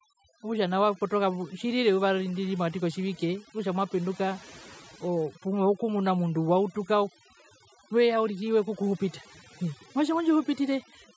okutja nao wakotoka tjiri euva ndi mokati kotjivike okutja mwapenduka o porumwe ookumuna omundu wautuka weya uriri wekukuhupita hii mwatje mondjihupitireye